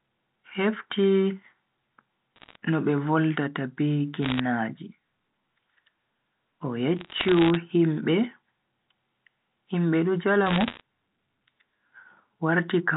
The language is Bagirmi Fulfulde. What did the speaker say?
hefti no be voldata be ginnaji, o yecchiu himbe, himbe do jala mo. Warti